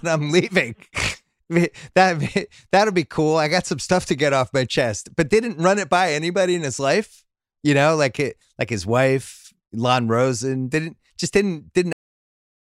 that I'm leaving." that that'll be cool. I got some stuff to get off my chest, but didn't run it by anybody in his life. You know, like it, like his wife, Lon Rosen, didn't just didn't didn't whether